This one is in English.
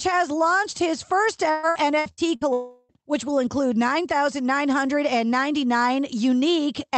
has launched his first ever NFT collection, which will include 9,999 unique